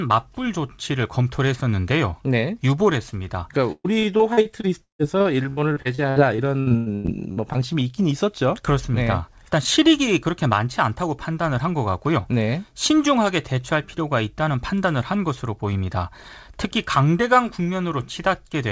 맞불 조치를 검토를 했었는데요. 네. 유보를 했습니다. 그러니까 우리도 화이트 리스트에서 일본을 배제하자 이런 뭐 방침이 있긴 있었죠. 그렇습니다. 네. 일단 실익이 그렇게 많지 않다고 판단을 한 것 같고요. 네. 신중하게 대처할 필요가 있다는 판단을 한 것으로 보입니다. 특히 강대강 국면으로 치닫게